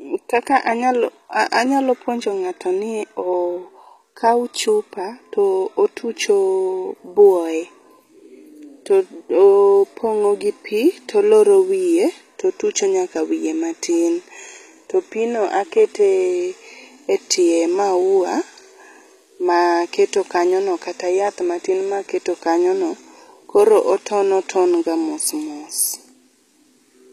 Kaka anyalo, anyalo puonjo ng'ato ni okaw chupa to otucho buoye, to opng'o gi pi toloro wiye totucho nyaka wiye matin. To pino akete e tie maua maketo kanyo no, kata yath matin maketo kanyo no. Koro oton oton ga mos mos.